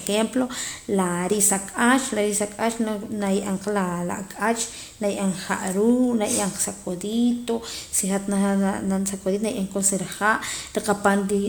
ejemplo la riis ak'ach la riis ak'ach na ye'eem ka ha' ruu' naye'eem ka sa codito si hat najaam nab'anam sa codito na ye'eem koon sa riha' qapaam